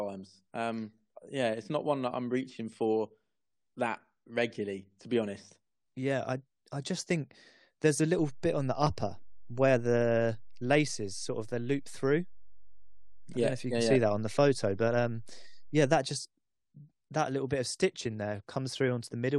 times. Um, yeah, it's not one that I'm reaching for that regularly, to be honest. Yeah, I I just think there's a little bit on the upper where the laces sort of the loop through. I yeah, if you can yeah, see yeah. that on the photo, but um, yeah, that just that little bit of stitching there comes through onto the middle